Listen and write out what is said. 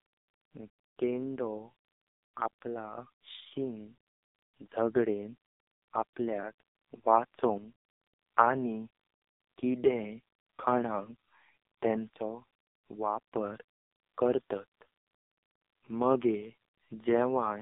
गेंदो आपला शिंग जगदें आपल्याक वाचोंग आनी किदें खाणांग तेंचो वापर करतात, मागे जेवांय